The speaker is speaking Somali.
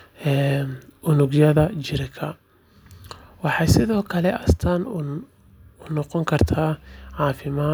unugyada jirka. Waxay sidoo kale astaan u noqon kartaa caafimaad